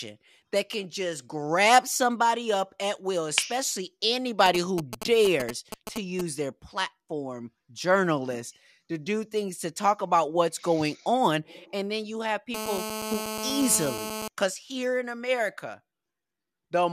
that can just grab somebody up at will, especially anybody who dares to use their platform, journalists, to do things to talk about what's going on. And then you have people who easily, because here in America, the